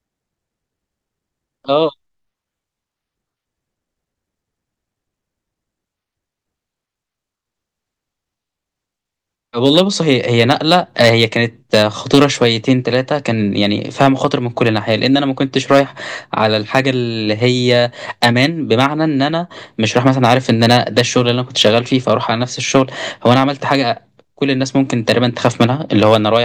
اه والله بص هي هي نقلة آه، هي كانت آه، خطيرة شويتين تلاتة كان يعني فيها مخاطر من كل ناحية لأن أنا ما كنتش رايح على الحاجة اللي هي أمان بمعنى إن أنا مش رايح مثلا عارف إن أنا ده الشغل اللي أنا كنت شغال فيه فأروح على نفس الشغل هو أنا عملت حاجة كل الناس ممكن تقريبا تخاف منها اللي هو أنا رايح